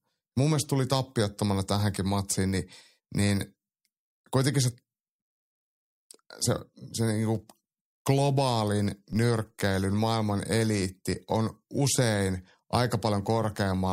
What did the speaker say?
Mun mielestä tuli tappiottomana tähänkin matsiin, niin, niin kuitenkin se, se, se niin kuin globaalin nyrkkeilyn maailman eliitti on usein aika paljon korkeammalla,